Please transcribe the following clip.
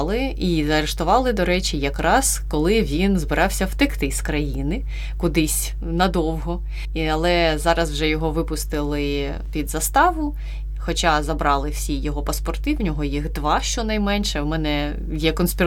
і заарештували, до речі, якраз коли він збирався втекти з країни кудись надовго. Але зараз вже його випустили під заставу. Хоча забрали всі його паспорти, в нього їх два щонайменше. У мене є